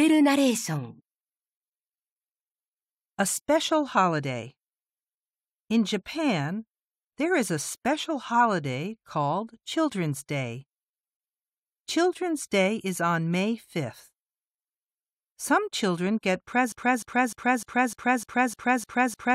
デルナレーション A special holiday. In Japan, there is a special holiday called Children's Day. Children's Day is on May 5th. Some children get presents